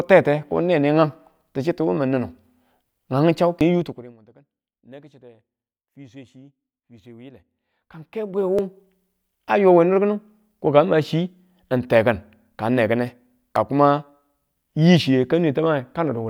tete ko nene, ngan ki chituyu mi ninu ngan chau keng tikurimukin nang ki chitte fiswe chi fiswe wuyile kang ke bweyu a yo we niir kinu ko ko ma chi n teki̱n ka n neki̱ne ka kuma yii chiye ka nwe tamang kanodu wure